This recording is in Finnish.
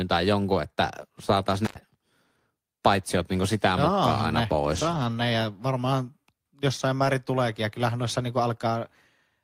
tai jonkun, että saataisiin ne paitsiot niin sitä Saahan mukaan aina ne. pois. Saahan ne ja varmaan jossain määrin tuleekin ja kyllähän noissa niin alkaa